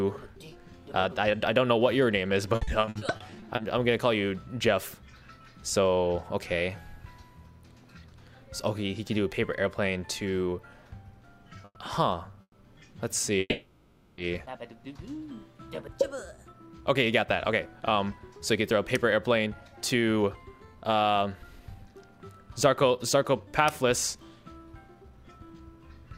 uh, I, I don't know what your name is, but um, I'm, I'm gonna call you Jeff. So, okay. So, okay, he can do a paper airplane to, huh, let's see. Okay, you got that, okay. Um, so you can throw a paper airplane to, um, Zarco, Zarcopathless.